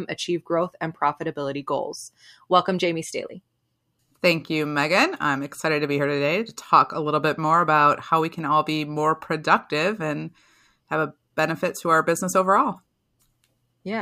achieve growth and profitability goals. Welcome, Jamie Staley. Thank you, Megan. I'm excited to be here today to talk a little bit more about how we can all be more productive and have a benefit to our business overall.